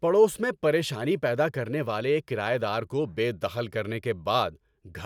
پڑوس میں پریشانی پیدا کرنے والے ایک کرایہ دار کو بے دخل کرنے کے بعد